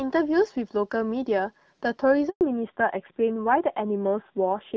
interviews with local media the tourism minister explained why the animals wore